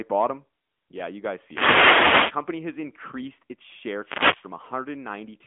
bottom, yeah, you guys see it. The company has increased its share count from 192